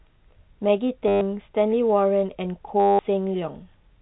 Maggie Teng Stanley Warren and Koh Seng Leong